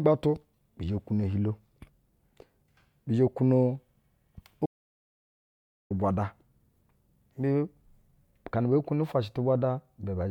gbatu, bi zhɛ kwuno-ehilo, bi zhɛ kwuni bwada, ibɛ bɛɛ